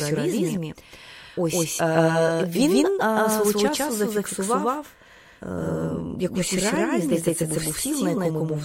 сюрреалізмі. Ось е, він е, свого часу зафіксував Е, якусь реальність, здається, це був стіл, на якому